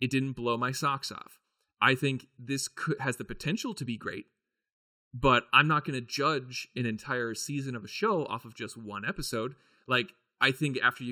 it didn't blow my socks off I think this could, has the potential to be great, but I'm not going to judge an entire season of a show off of just one episode. Like I think after you